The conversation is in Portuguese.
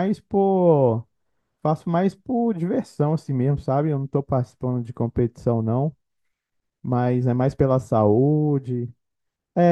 mais por. Faço mais por diversão assim mesmo, sabe? Eu não tô participando de competição não, mas é mais pela saúde. É,